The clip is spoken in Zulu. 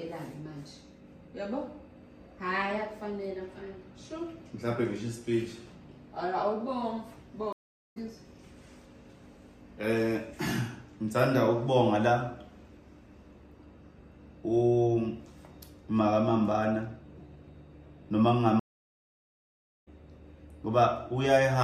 manje yabo Hhayi, akufanele mfana. Sure. Mhlawumbe ngisho ispeech. Ala awubonga, bonga sizwe. Eh ngithanda ukubonga la u maka mambana noma ngingamazi ngoba uyayihambe